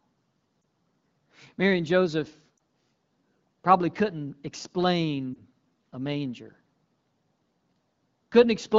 Mary and Joseph probably couldn't explain a manger. Couldn't explain